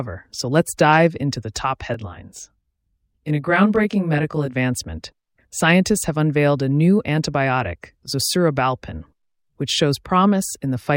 cover, so let's dive into the top headlines. In a groundbreaking medical advancement, scientists have unveiled a new antibiotic, zosurabalpin, which shows promise in the fight